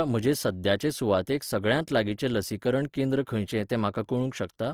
म्हजे सध्याचे सुवातेक सगळ्यांत लागींचें लसीकरण केंद्र खंयचें तें म्हाका कळूंक शकता?